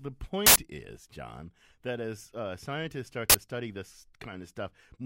the point is, John, that as uh, scientists start to study this kind of stuff